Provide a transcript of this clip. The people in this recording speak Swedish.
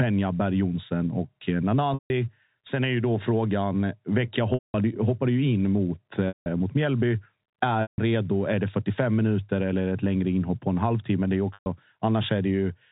Penja, Berg Jonsen och eh, Nanasi. Sen är ju då frågan, Vecchia hoppade, hoppade ju in mot, eh, mot Mjällby. Är redo? Är det 45 minuter eller ett längre inhopp på en halvtimme? Det är också, annars är det ju